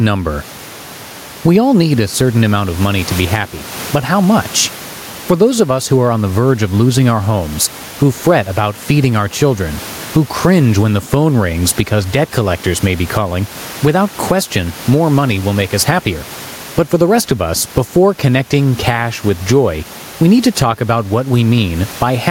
Number We all need a certain amount of money to be happy, but how much? For those of us who are on the verge of losing our homes, who fret about feeding our children, who cringe when the phone rings because debt collectors may be calling, without question, more money will make us happier. But for the rest of us, before connecting cash with joy, we need to talk about what we mean by